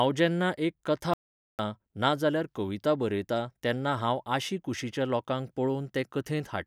जेन्ना एक कथा ना जाल्यार कविता बरयतां तेन्ना हांव आशी कुशीच्या लोकांक पळोवन तें कथेंत